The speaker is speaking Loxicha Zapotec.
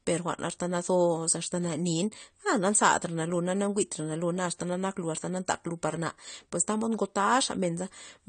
per jwa'na asta nazos asta na nir a na nzatrana lu na jwi'trana luna asta xe nak lu ast na ntak lu par na pues tamod ngotaxa menza,